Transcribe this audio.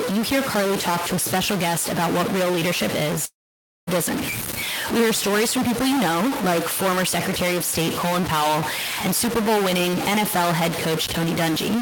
you hear Carly talk to a special guest about what real leadership is isn't. We hear stories from people you know, like former Secretary of State Colin Powell and Super Bowl winning NFL head coach Tony Dungy,